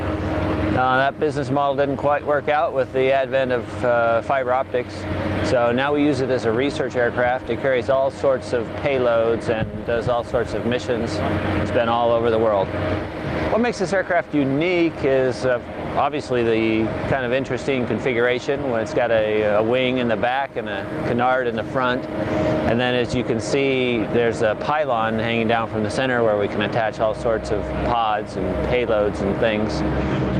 Uh, that business model didn't quite work out with the advent of uh, fiber optics. So now we use it as a research aircraft. It carries all sorts of payloads and does all sorts of missions. It's been all over the world. What makes this aircraft unique is uh, obviously the kind of interesting configuration when it's got a, a, wing in the back and a canard in the front. And then as you can see, there's a pylon hanging down from the center where we can attach all sorts of pods and payloads and things